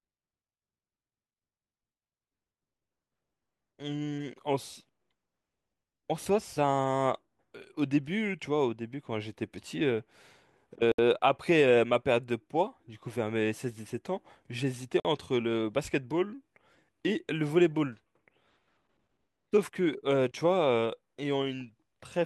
hum, en, s- en soi, ça, euh, au début, tu vois, au début quand j'étais petit, euh, euh, après euh, ma perte de poids, du coup vers mes seize-dix-sept ans, j'hésitais entre le basketball et le volleyball. Sauf que, euh, tu vois, euh, ayant une très